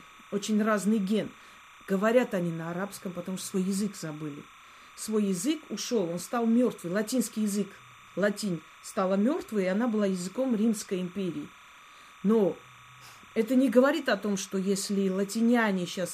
очень разный ген. Говорят они на арабском, потому что свой язык забыли. Свой язык ушел, он стал мертвый. Латинский язык, латинь стала мертвой, и она была языком Римской империи. Но это не говорит о том, что если латиняне сейчас